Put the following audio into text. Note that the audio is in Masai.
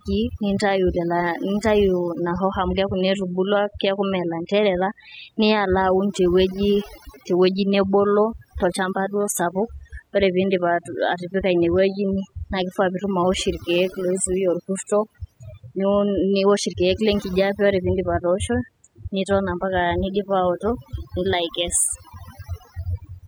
wikii nintayu ina hoho amu keaku naa etubulua ,keaku mmee lanterera niya ala aun te wueji te wueji nebolo tolchamba duo sapuk ,ore pindip atipika ine wueji naa kifaa pitum aosh irkieek loizuia orkuto ,niun niosh irkieek le enkijepe ore pindip atoosho ,niton ompaka nidip aotoko nilo aikes.